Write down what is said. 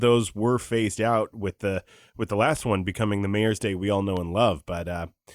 those were phased out with the with the last one becoming the mayor's day we all know and love but uh,